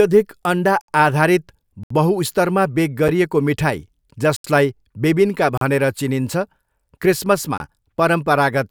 अत्यधिक अन्डा आधारित, बहुस्तरमा बेक गरिएको मिठाई, जसलाई बेबिन्का भनेर चिनिन्छ, क्रिसमसमा परम्परागत